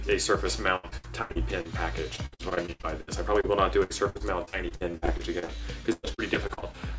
a, surface mount tiny pin package is what I mean by this. I probably will not do a surface mount tiny pin package again because that was pretty difficult.